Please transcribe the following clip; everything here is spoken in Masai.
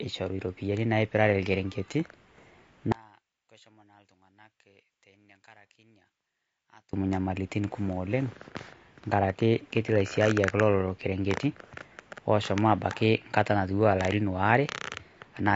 eishoruu ropiyani naipiraree lkerenketii naa keshomoo naa ltung'anak tang'arakee inia atum nyamalitin kumoo oleng' ng'arakee ketii laisiayak leloloo kerenketii loshomoo abakii nkataa natuwaa larin waare tanaa